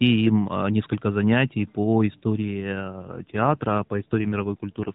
им несколько занятий по истории театра, по истории мировой культуры в